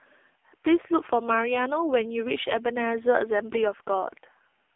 please look for Mariano when you reach Ebenezer Assembly of God